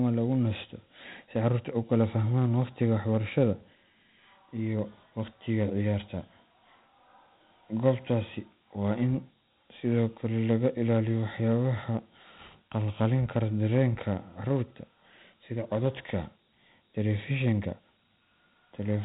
lagu nasto, si carruurtu u kala fahmaan waqtiga waxbarashada iyo waqtiga ciyaarta. Goobtaasi waa in sidoo kale laga ilaaliyo waxyaabaha khalkhalin kara dareenka carruurta sida codadka telefishinka,